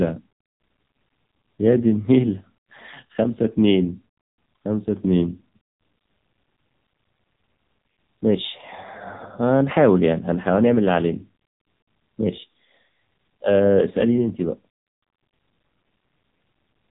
يا دي النيلة خمسة اتنين خمسة اتنين ماشي هنحاول يعني هنحاول نعمل اللي علينا ماشي آه، اسأليني انت بقى